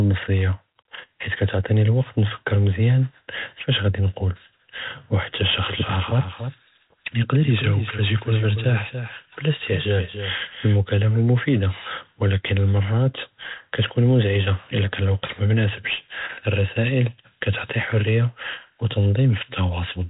נַצִיַּה חִית כַּתְעְטִינִי לְוַקְת נְפַכֶּר מְזִיַאן פַאש עַ׳אדִי נְגוּל וְחַתַּא אֶשְּשַחְ׳ץ לְאַחֶ׳ר יְקְדֶּר יְגַ׳אוְבּ פַאש יְכוּן מְרְתַאח בְּלַא אִסְתִעְגַ׳אל, אֶלְמֻכַּלַּמַה מֻפִידַה וּלַכִּן אֶלְמַרַאת כַּתוּן מֻזְעִגַה אִלַּא כַּאן לְוַקְת מַא מְנַאסֶבְּש, אֶרְרִסַאֶל כַּתְעְטִי חֻרִיַּה וּתַנְטִ׳ים פְּאֶתְּוַאסוּל.